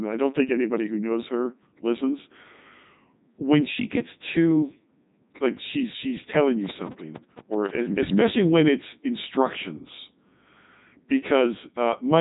I don't think anybody who knows her listens when she gets to like she's she's telling you something or mm-hmm. especially when it's instructions because uh, my